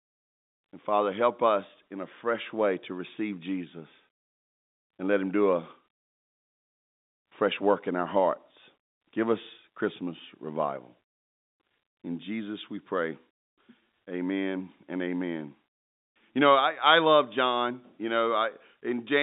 And Father, help us in a fresh way to receive Jesus and let Him do a fresh work in our hearts. Give us Christmas revival. In Jesus we pray. Amen and amen. You know, I, I love John. You know, I, in